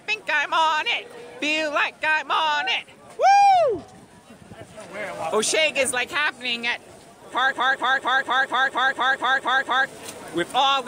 think I'm on it. Feel like I'm on it. Woo! O'Shake is like happening at Park with all